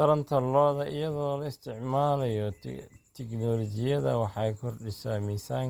Taranta lo'da lo'da iyadoo la isticmaalayo tignoolajiyada waxay kordhisaa miisaanka